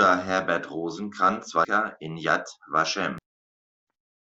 Herbert Rosenkranz war Historiker in Yad Vashem.